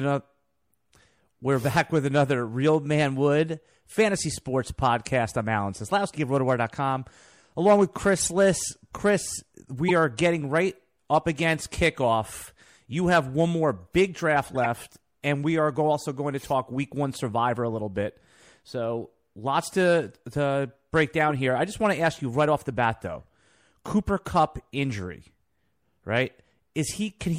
another we're back with another Real Man Wood Fantasy Sports Podcast. I'm Alan Seslowsky of RotoWire.com, along with Chris Liss. Chris, we are getting right up against kickoff. You have one more big draft left, and we are also going to talk Week One Survivor a little bit. So lots to to break down here. I just want to ask you right off the bat, though, Cooper Kupp injury, right? Is he can